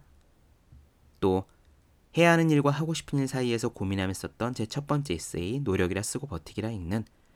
또 해야 하는 일과 하고 싶은 일 사이에서 고민하며 썼던 제 첫 번째 에세이 노력이라 쓰고 버티기라 읽는